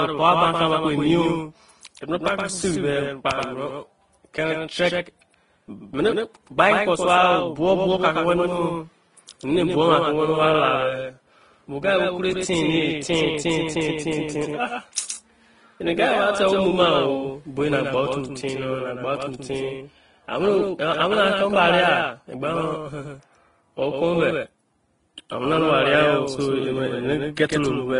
power bank kpo emi o, bike kpo suo-o, buo buo ke wenemo, emere buo ke wene ware la de me-guy pai tain mo, tein rain ah, mi guy ba tain soh ke mu maogbah limi tein,